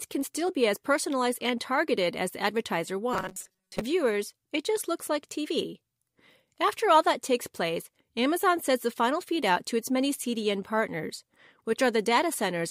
can still be as personalized and targeted as the advertiser wants. To viewers, it just looks like TV. After all that takes place, Amazon sends the final feed out to its many CDN partners, which are the data centers